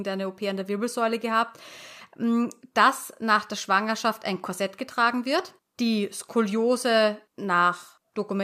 irgendeine OP an der Wirbelsäule gehabt, mm, dass nach der Schwangerschaft ein Korsett getragen wird, die Skoliose nach